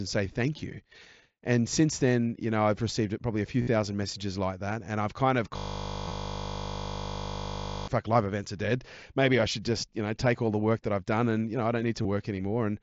and say thank you. And since then, you know, I've received probably a few thousand messages like that. And I've kind of fuck, live events are dead. Maybe I should just, you know, take all the work that I've done and, you know, I don't need to work anymore. And